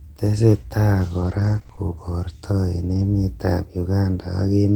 Tesetai kora koborto eng emet ab Uganda ak